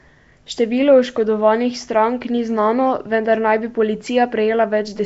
Število oškodovanih strank ni znano, vendar naj bi policija prejela več